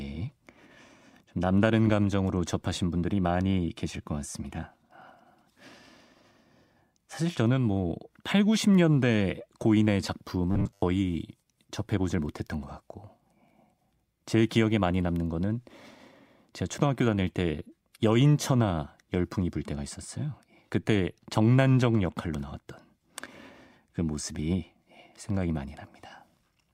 좀 남다른 감정으로 접하신 분들이 많이 계실 것 같습니다. 사실 저는 뭐 8, 90년대 고인의 작품은 거의 접해보질 못했던 것 같고 제 기억에 많이 남는 거는 제가 초등학교 다닐 때 여인천하 열풍이 불 때가 있었어요. 그때 정난정 역할로 나왔던 그 모습이 생각이 많이 납니다.